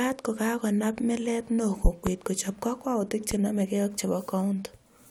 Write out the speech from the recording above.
kokanap milet neo kokwet kochob kakwautik chenomegei ak chebo county